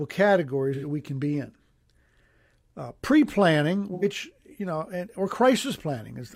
categories that we can be in uh, pre planning, which, you know, and, or crisis planning.